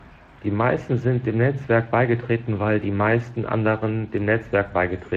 Die meisten sind dem Netzwerk beigetreten, weil die meisten anderen dem Netzwerk beigetreten